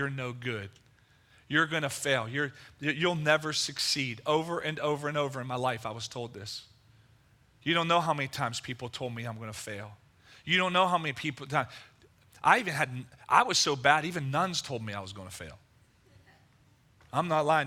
You're no good. You're going to fail. You're, you'll never succeed. Over and over and over in my life, I was told this. You don't know how many times people told me I'm going to fail. You don't know how many people. I even had, I was so bad, even nuns told me I was going to fail. I'm not lying